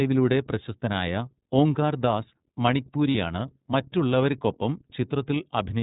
ലൈവിലൂടെ പ്രശസ്തനായ ഓംകാർ ദാസ് മണിക്പുരിയാണ് മറ്റുള്ളവര്ക്കൊപ്പം ചിത്രത്തിൽ